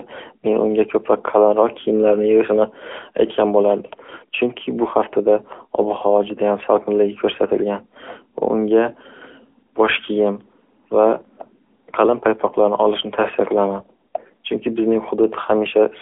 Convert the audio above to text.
men unga ko'proq qalinroq kiyimlarni yig'ishini aytgan bo'lardim, chunki bu haftada obu-havo juda ham salkinligi ko'rsatilgan va unga bosh kiyim va qalin paypoqlarni olishni tavsiya qilaman, chunki bizning hudud hamisha